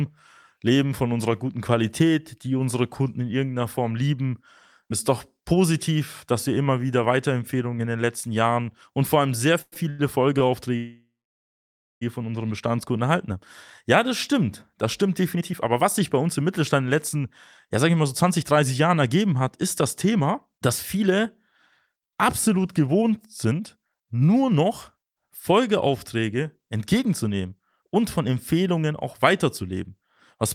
leben, von unserer guten Qualität, die unsere Kunden in irgendeiner Form lieben. Ist doch positiv, dass wir immer wieder Weiterempfehlungen in den letzten Jahren und vor allem sehr viele Folgeaufträge von unseren Bestandskunden erhalten haben. Ja, das stimmt. Das stimmt definitiv. Aber was sich bei uns im Mittelstand in den letzten, ja, sag ich mal so 20, 30 Jahren ergeben hat, ist das Thema, dass viele absolut gewohnt sind, nur noch Folgeaufträge entgegenzunehmen und von Empfehlungen auch weiterzuleben. Was